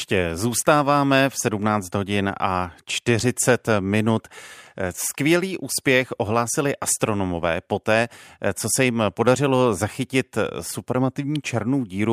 ještě zůstáváme v 17 hodin a 40 minut. Skvělý úspěch ohlásili astronomové poté, co se jim podařilo zachytit supermativní černou díru